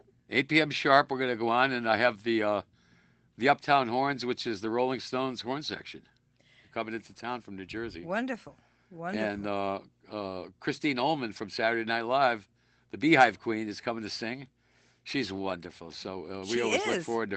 8 p.m. sharp. We're going to go on, and I have the uh, the Uptown Horns, which is the Rolling Stones horn section, coming into town from New Jersey. Wonderful, wonderful. And uh, uh, Christine Ohlman from Saturday Night Live, the Beehive Queen, is coming to sing. She's wonderful, so uh, we she always is. look forward to